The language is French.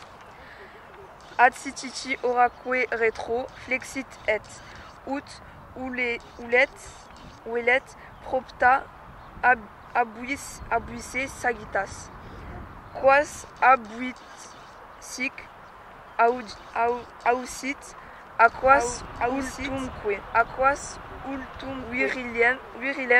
ad orakué oraque retro flexit et ut Oulet propta abuisse sagitas. Quas abuit sic ausit aquas ultumque. Virilem,